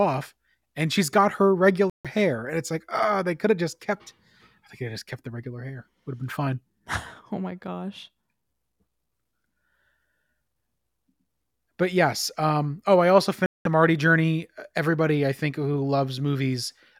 off, and she's got her regular hair, and it's like, oh, they could have just kept. I think they just kept the regular hair. Would have been fine. oh my gosh. But yes, um, oh, I also finished the Marty journey. Everybody, I think, who loves movies